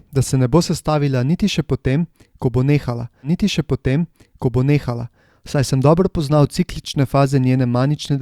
da se ne bo sestavila niti še po tem, ko bo nehala, saj sem dobro poznal ciklične faze njene manične